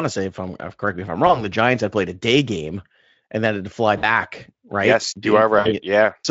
to say, if I'm uh, correct me if I'm the Giants had played a day game and then had to fly back. Right? Yes, Do I right. Yeah.